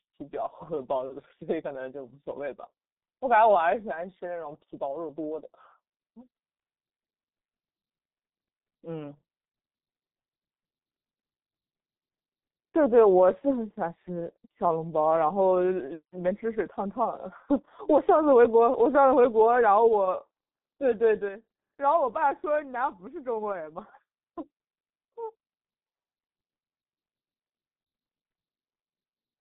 皮比较厚的包子，所以可能就无所谓吧。我感觉我还是喜欢吃那种皮薄肉多的。嗯，对对，我是很喜欢吃小笼包，然后里面汁水烫烫的。我上次回国，我上次回国，然后我，对对对，然后我爸说你难道不是中国人吗？